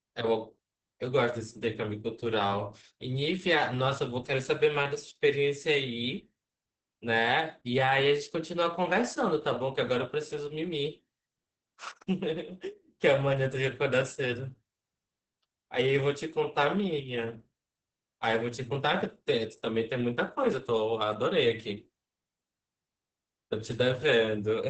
Eu, eu gosto desse intercâmbio cultural. E Nívia, nossa, eu vou- quero saber mais dessa experiência aí, né? E aí a gente continua conversando, tá bom? Que agora eu preciso mimir, que amanhã eu tenho que acordar cedo. Aí eu vou te contar a minha. Aí eu vou te contar que tem- também tem muita coisa, eu tô, adorei aqui. Tô te devendo.